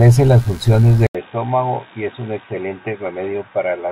las funciones del estómago y es un excelente remedio para las